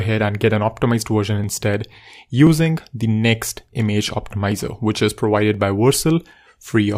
ahead and get an optimized version instead using the next image optimizer, which is provided by Vercel free